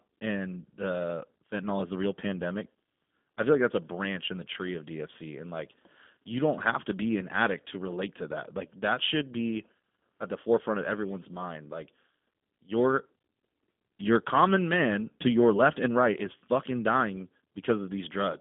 and the fentanyl is the real pandemic. I feel like that's a branch in the tree of DFC, and like you don't have to be an addict to relate to that. Like that should be at the forefront of everyone's mind. Like your your common man to your left and right is fucking dying because of these drugs.